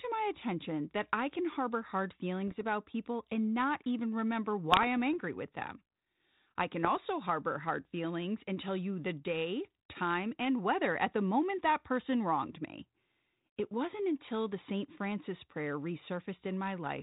to my attention that I can harbor hard feelings about people and not even remember why I'm angry with them. I can also harbor hard feelings and tell you the day, time, and weather at the moment that person wronged me. It wasn't until the St. Francis prayer resurfaced in my life